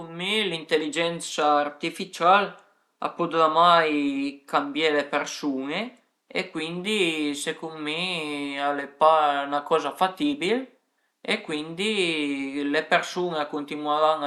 mi l'inteligensa artificial a pudrà mai cambié le persun-e e cuindi secund mi al e pa 'na coza fatibil e cuindi le persun-e a cuntinueran